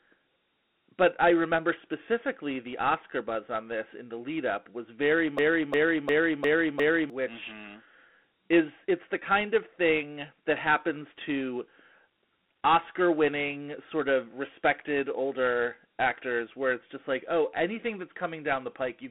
but I remember specifically the Oscar buzz on this in the lead up was very much which mm-hmm. is it's the kind of thing that happens to Oscar winning, sort of respected older actors where it's just like, oh, anything that's coming down the pike, you